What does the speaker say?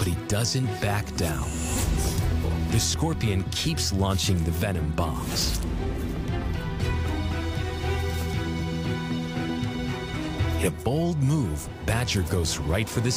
But he doesn't back down. The scorpion keeps launching the venom bombs. In a bold move, Badger goes right for the